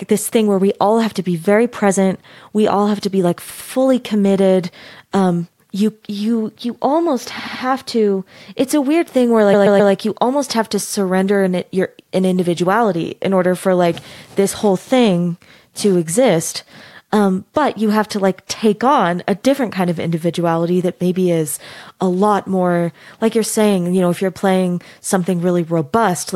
this thing where we all have to be very present we all have to be like fully committed um you you you almost have to it's a weird thing where like you almost have to surrender an your an individuality in order for like this whole thing to exist um, but you have to like take on a different kind of individuality that maybe is a lot more, like you're saying, you know, if you're playing something really robust,